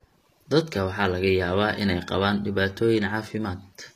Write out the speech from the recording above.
Dadka waxaa laga yaabaa inay qabaan dhibaatooyin caafimaad.